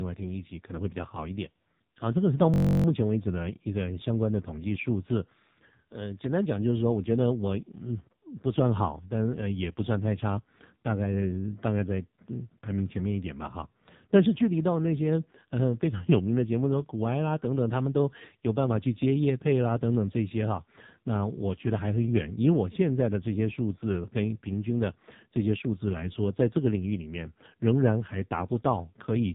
外听一集，可能会比较好一点。好，这个是到目前为止的一个相关的统计数字。呃，简单讲就是说，我觉得我嗯。不算好，但呃也不算太差，大概大概在排名前面一点吧哈。但是距离到那些呃非常有名的节目，说古埃啦等等，他们都有办法去接叶配啦等等这些哈。那我觉得还很远，以我现在的这些数字跟平均的这些数字来说，在这个领域里面仍然还达不到可以